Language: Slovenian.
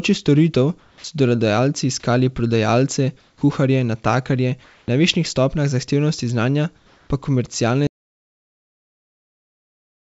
storitev so delodajalci iskali prodajalce, kuharje, natakarje, na višjih stopnjah zahtevnosti znanja pa komercialne